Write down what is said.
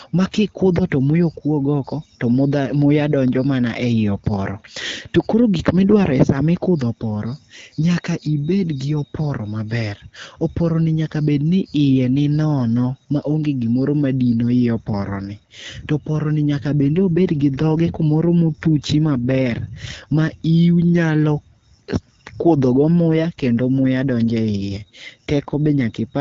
makikudho to muya ok wuog oko to muya donjo mana ei oporo. To koro gik midwaro e sama ikudho oporo nyaka ibed gi oporo maber. Oporoni nyaka bed ni iye ni nono maonge gimoro madino i oporoni. To oporoni nyaka bende bed ni dhoge kumoro motuchi maber ma inyalo kudhogo muya kendo muya donjo eiye. Teko bende